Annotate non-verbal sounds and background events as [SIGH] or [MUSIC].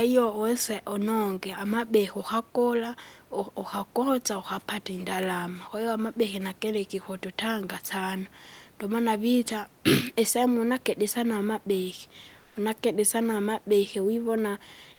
kwahiyo uwese unongi. amabiko ukakula, u- ukakosa ukapata indalama, kwahiyo amabiki nakene gikututanga sana. Ndomana vita [NOISE] isemu nakide sana amabiki, unakidi sana amabiki wivona,